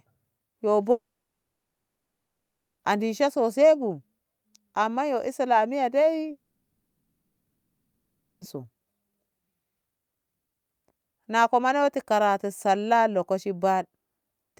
yo a ndishe so sai bu amma yo islamiyya dei su na ko monoti karatu sallah lokashi baɗ